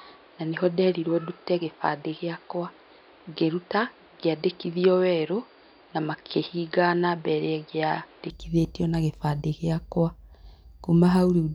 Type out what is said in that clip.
na nĩho nderirwo ndute gĩbandĩ gĩakwa. Ngĩruta, ngĩandĩkithio werũ, na makĩhinga namba ĩrĩa ĩngĩ yandĩkithĩtio na gĩbandĩ gĩakwa. Kuuma hau rĩu